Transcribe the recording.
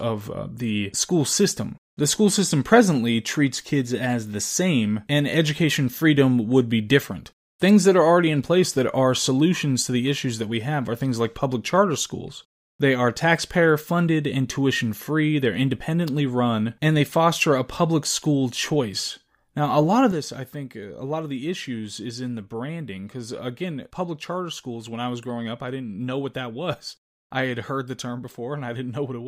of uh, the school system. The school system presently treats kids as the same, and education freedom would be different. Things that are already in place that are solutions to the issues that we have are things like public charter schools. They are taxpayer funded and tuition free, they're independently run, and they foster a public school choice. Now, a lot of this, I think, uh, a lot of the issues is in the branding, because again, public charter schools, when I was growing up, I didn't know what that was. I had heard the term before and I didn't know what it